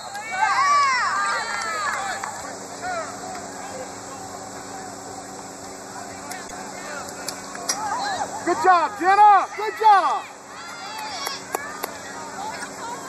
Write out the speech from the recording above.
Good job, Jenna! Good job!